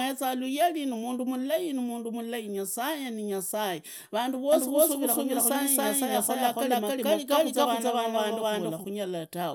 mweza lugeli ni mundu mulai ni mundu nyasaye ni nyasaye vandu vosi khusuviva kinu nyasaye, nyasaye akugolla magali gari kuzee vana va vandu kunyara kurora tawe.